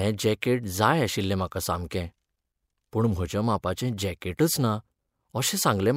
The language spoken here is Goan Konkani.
हें जॅकेट जाय आशिल्लें म्हाका सामकें पूण म्हज्या मापाचें जॅकेटच ना अशें सांगलें